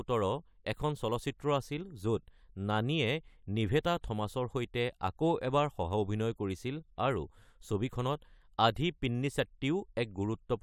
এখন চলচ্চিত্ৰ আছিল য'ত নানীয়ে নিভেথা থমাছৰ সৈতে আকৌ এবাৰ সহ-অভিনয় কৰিছিল, আৰু ছবিখনত আধি পিনিছেট্টিও এক গুৰুত্বপূৰ্ণ